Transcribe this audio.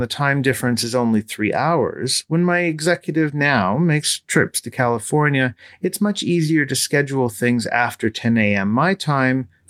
the time difference is only three hours. When my executive now makes trips to California, it's much easier to schedule things after 10 a.m. my time